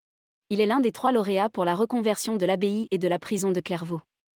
Il est l'un des trois lauréats pour la reconversion de l'abbaye et de la prison de Clairvaux.